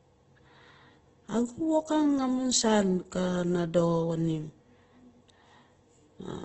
nagu wokang amun saan kana doxo waanim